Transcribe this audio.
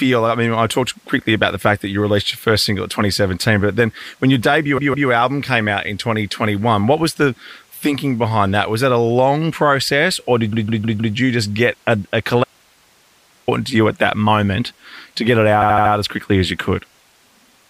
feel? I mean, I talked quickly about the fact that you released your first single in 2017, but then when your debut album came out in 2021, what was the thinking behind that? Was that a long process, or did you just get a, a collection important to you at that moment to get it out as quickly as you could?